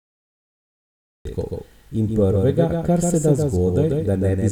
zadetkov in prvega karseda zgodaj, da ne bi